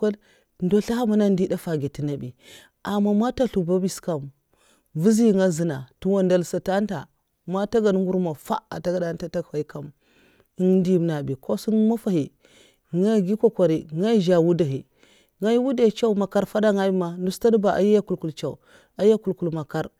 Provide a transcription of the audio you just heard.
vuzi nag azun'zaina wanadal sat kata tantè ma tè gidè ngur mafa n tè gada ntè ain'ta ata haika vha n'du ngidè mba tèm ba ta ndi daf èhn gid nga bi ka sun mafahi nga ki kakori nga zhè wudahi nɗu stad ba nyi kwulkwul'cèw èhn ngidè kwulkwul makar'